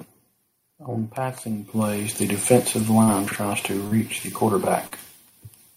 On passing plays, the defensive line tries to reach the quarterback.